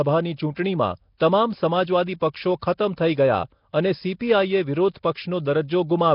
ચૂંટણીમાં, તમામ સમાજવાદી પક્ષો ખતમ થઈ ગયા અને સીપીઆઇએ વિરોધ પક્ષનો દરજ્જો ગુમાવ્યો.